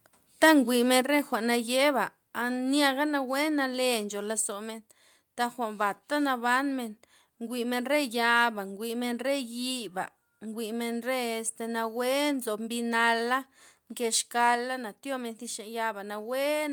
Ta'njwi'men re jwa'n nayeba', an- niaga nawue nale ncho lazomen, taj jwa'n bata nabanmen jwi'men re ya'ba, jwi'men re yii'ba, jwi'men este nawue nzob mbi nala', nke exkala'na tyomen ti xan ya'ba nawue